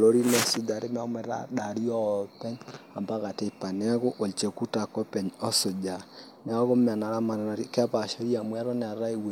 nesujari meshomoita adaari openy, ampaka teipa. Neeku olchekut ake openy osujita. Neeku menaramatata kepaashari amu eton eetae